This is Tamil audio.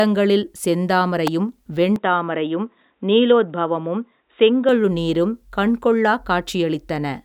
குளங்களில், செந்தாமரையும் வெண்தாமரையும், நீலோத்பவமும், செங்கழுநீரும், கண்கொள்ளாக் காட்சியளித்தன.